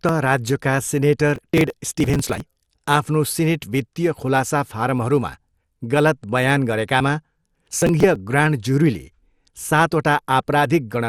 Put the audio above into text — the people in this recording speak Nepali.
राज्यका सिनेटर टेड स्टिभेन्सलाई आफ्नो सिनेट वित्तीय खुलासा फारमहरूमा गलत बयान गरेकामा सङ्घीय ग्रान्ड ज्युरीले सातवटा आपराधिक